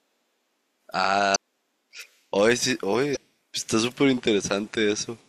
Ah, hoy sí, hoy está súper interesante eso,